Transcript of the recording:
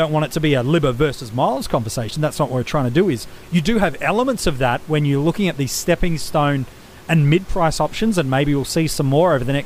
don't want it to be a Libba versus Miles conversation, that's not what we're trying to do is you do have elements of that when you're looking at these stepping stone and mid price options, and maybe we'll see some more over the